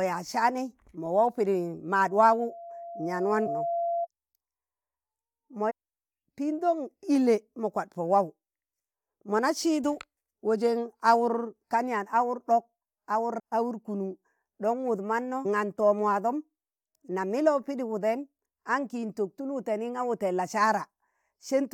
yaaj sạani mọ wawụ pịdị maad wawụ n yaan wan kọrọkno, mọ pịndọng ịlẹ mọ kwad pọ wawụ mana sịịdụ wajen awur, kan ya awụr ɗọk, awụr awụr kụmun, don wụɗ mano ngan tọm wadom na mịlo,̣ pịdị wụdẹyịm ankị n tọk tul wụtẹnị nga wụtẹn lasara sẹ